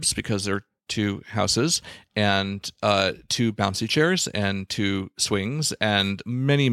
because there are two houses and uh, two bouncy chairs and two swings and many,